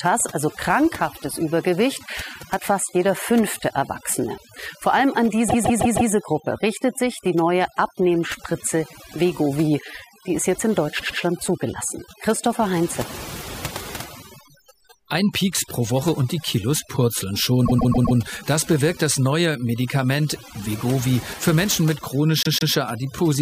also krankhaftes Übergewicht, hat fast jeder fünfte Erwachsene. Vor allem an diese Gruppe richtet sich die neue Abnehmspritze Vegovi. Die ist jetzt in Deutschland zugelassen. Christopher Heinze. Ein Pieks pro Woche und die Kilos purzeln schon. Das bewirkt das neue Medikament Vegovi für Menschen mit chronischer Adipositas